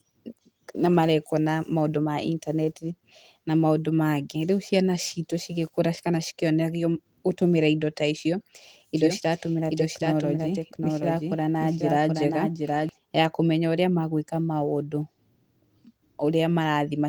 na marekwo na maũndũ ma intaneti na maũndũ mangĩ. Rĩu ciana citũ cigĩkũra kana cikĩonagio gũtũmĩra indo ta icio, indo ciratũmĩra tekinoronjĩ nĩ cirakũra na njĩra njega ya kũmenya ũrĩa magwĩka maũndũ ũrĩa marathiĩ